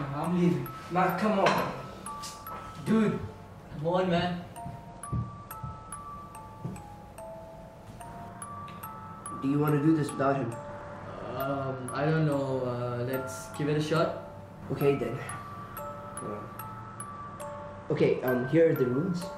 I'm leaving. Man, come on. Dude. Come on, man. Do you want to do this without him? Um, I don't know. Uh, let's give it a shot. Okay, then. Okay, um, here are the rules